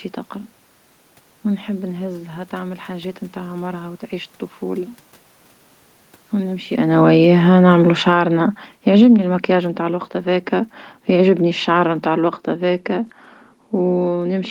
تقرا، ونحب نهزها تعمل حاجات نتاع عمرها وتعيش الطفولة ونمشي انا وياها نعملو شعرنا يعجبني الماكياج نتاع الوقت هذاكا، ويعجبني الشعر نتاع الوقت هذاكا، ونمشي